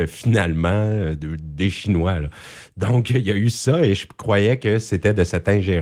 euh, finalement des Chinois. Donc, il y a eu ça et je croyais que c'était de cette